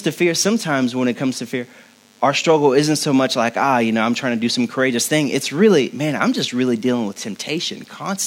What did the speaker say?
to fear, sometimes when it comes to fear, our struggle isn't so much like, ah, you know, I'm trying to do some courageous thing. It's really, man, I'm just really dealing with temptation